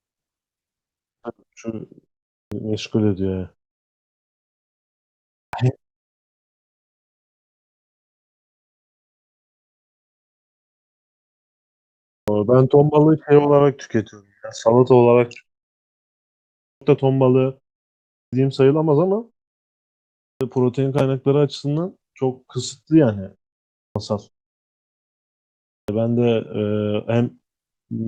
Şu meşgul ediyor. ya. o, ben ton balığı şey olarak tüketiyorum. ya, salata olarak tüketiyorum. da ton balığı sevdiğim sayılamaz ama protein kaynakları açısından çok kısıtlı yani hayvansal. ben de e, hem